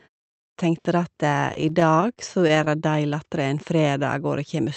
tenkte det at i dag så er det deilig at det er en fredag, og det kjeme